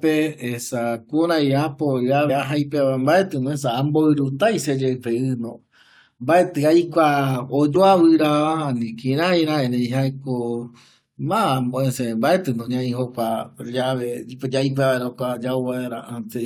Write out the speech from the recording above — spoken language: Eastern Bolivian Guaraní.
esa kurai apo llave aja aipeava mbaeti esa amboirutai seyeipe ƚno mbaeti aikua oyoavira ani kiraira erei jaeko ma amovecepe mbaetino ñanoi jokua llave yaipeavaera yauvaera